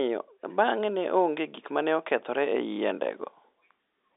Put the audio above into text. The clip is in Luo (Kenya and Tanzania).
bang’e ne onge gik ma ne okethore e yiendego.